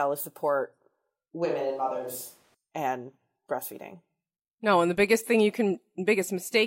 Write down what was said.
well is support women and mothers and breastfeeding. No, and the biggest thing you can, biggest mistake